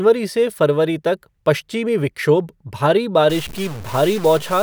जनवरी से फरवरी तक पश्चिमी विक्षोभ भारी बारिश की भारी बौछार